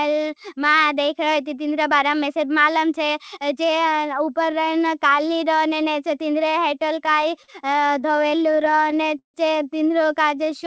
मां देख रहे थी। तीन्द्र बारा मेसेब मालं चे। चे उपर रहे न काली रहे ने। चे तीन्द्र हेटल काई धवेल्लू रह। चे तीन्द्र काजे